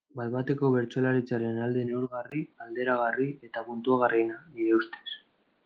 Bat-bateko bertsolaritzaren alde neurgarri, alderagarri eta puntuagarriena, nire ustez.